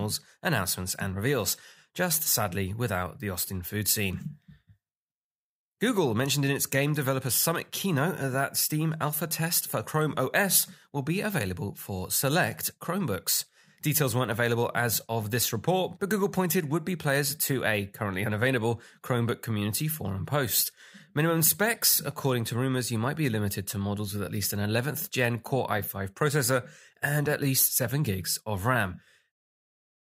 announcements, and reveals, just sadly without the Austin food scene. Google mentioned in its Game Developer Summit keynote that Steam Alpha Test for Chrome OS will be available for select Chromebooks. Details weren't available as of this report, but Google pointed would be players to a currently unavailable Chromebook community forum post. Minimum specs, according to rumors, you might be limited to models with at least an 11th gen Core i5 processor and at least 7 gigs of RAM. And hey, what about